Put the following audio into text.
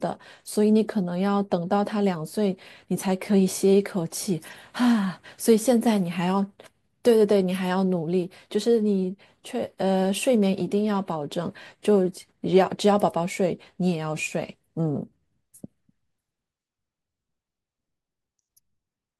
的，所以你可能要等到他两岁，你才可以歇一口气啊。所以现在你还要对对对，你还要努力，就是你确呃睡眠一定要保证，就只要只要宝宝睡，你也要睡，嗯，